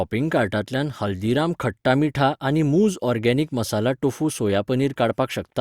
Shopping कार्टांतल्यान हल्दीराम खट्टा मीठा आनी मूझ organic masala tofu soya paneer काडपाक शकता?